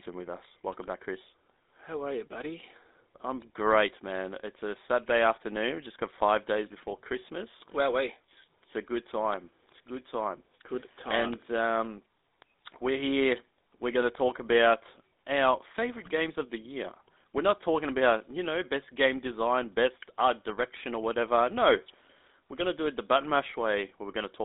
with us. Welcome back, Chris. How are you, buddy? I'm great, man. It's a Saturday afternoon. We just got five days before Christmas. Well, we It's, it's a good time. It's a good time. Good time. And um, we're here. We're going to talk about our favorite games of the year. We're not talking about, you know, best game design, best art direction, or whatever. No. We're going to do it the button mash way, where we're going to talk